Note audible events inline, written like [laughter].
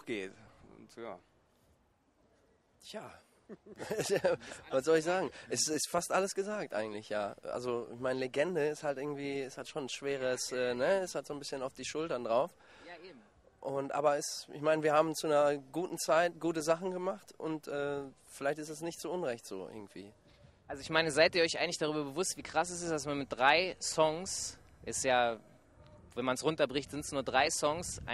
geht. Und ja. Tja, [laughs] Was soll ich sagen? Es ist fast alles gesagt eigentlich, ja. Also ich meine, Legende ist halt irgendwie, es hat schon ein schweres, äh, ne? Es hat so ein bisschen auf die Schultern drauf. Ja, eben. Und aber es, ich meine, wir haben zu einer guten Zeit gute Sachen gemacht und äh, vielleicht ist es nicht zu Unrecht so irgendwie. Also ich meine, seid ihr euch eigentlich darüber bewusst, wie krass es ist, dass man mit drei Songs, ist ja, wenn man es runterbricht, sind es nur drei Songs,